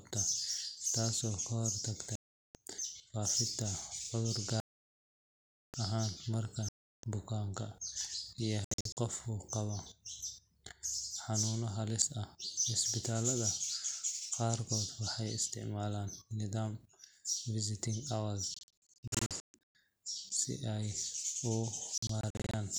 goobta, taasoo ka hortagta faafidda cudurrada gaar ahaan marka bukaanku yahay qof qaba xanuuno halis ah. Isbitaalada qaarkood waxay isticmaalaan nidaamka visiting hours si ay u maareeyaan